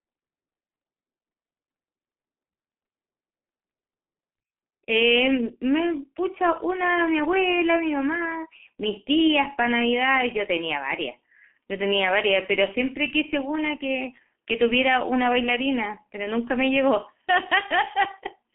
Eh, me pucha una, mi abuela, mi mamá, mis tías para Navidad, yo tenía varias, yo tenía varias, pero siempre quise una que, que tuviera una bailarina, pero nunca me llegó.